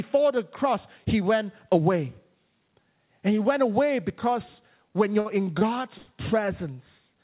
before the cross, he went away. And he went away because when you're in God's presence,